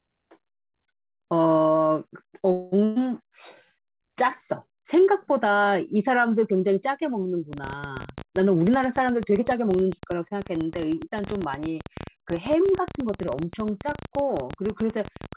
어, 엉, 짰어. 생각보다 이 사람들 굉장히 짜게 먹는구나. 나는 우리나라 사람들 되게 짜게 먹는 거라고 생각했는데 일단 좀 많이 그 햄 같은 것들이 엄청 짰고 그리고 그래서 그러다 보니까